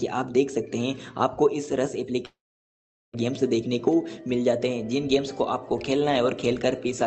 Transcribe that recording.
कि आप देख सकते हैं आपको इस रस एप्लीकेशन गेम्स देखने को मिल जाते हैं जिन गेम्स को आपको खेलना है और खेल कर पैसा